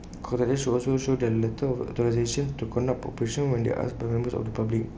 contractors should also show their letter of authorisation to conduct operations when asked by members of the public